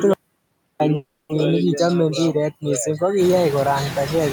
nyin nikichome mbiret mising kokiyay korangda gee